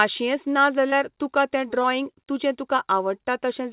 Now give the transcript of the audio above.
पाशयेंस नाजाल्यार तुका तें ड्रॉईंग तुजें तुका आवडता तशें